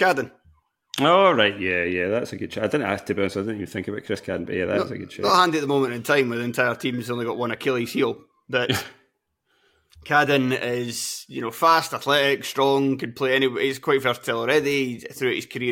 Cadden. oh, right, yeah, yeah, that's a good. Ch- I didn't ask to be honest. I didn't even think about Chris Cadden, but yeah, that's a good. choice. not handy at the moment in time, where the entire team. has only got one Achilles heel. That Cadden is, you know, fast, athletic, strong, can play any. He's quite versatile already. Throughout his career,